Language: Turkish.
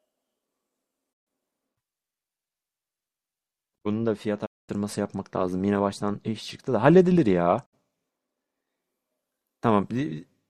Bunun da fiyat araştırması yapmak lazım. Yine baştan iş çıktı da halledilir ya. Tamam. bir-